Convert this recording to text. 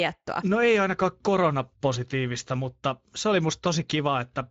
viettoa? No ei ainakaan koronapositiivista, mutta se oli musta tosi kiva, että